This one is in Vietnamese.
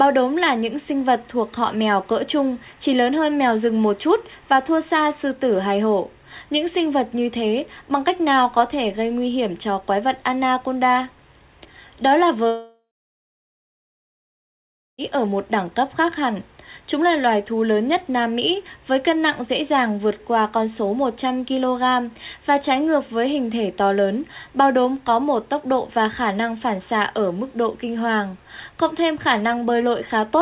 báo đốm là những sinh vật thuộc họ mèo cỡ trung, chỉ lớn hơn mèo rừng một chút và thua xa sư tử hay hổ. Những sinh vật như thế, bằng cách nào có thể gây nguy hiểm cho quái vật Anaconda? Đó là với ở một đẳng cấp khác hẳn. Chúng là loài thú lớn nhất Nam Mỹ với cân nặng dễ dàng vượt qua con số 100 kg và trái ngược với hình thể to lớn, bao đốm có một tốc độ và khả năng phản xạ ở mức độ kinh hoàng. Cộng thêm khả năng bơi lội khá tốt,